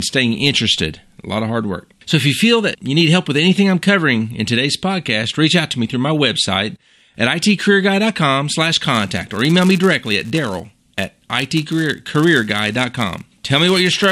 staying interested. A lot of hard work. So if you feel that you need help with anything I'm covering in today's podcast, reach out to me through my website at itcareerguy.com slash contact or email me directly at daryl at itcareerguy.com. Tell me what you're struggling